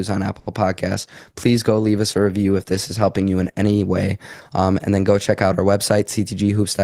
on Apple Podcasts. Please go leave us a review if this is helping you in any way. Um, and then go check out our website, ctghoops.com.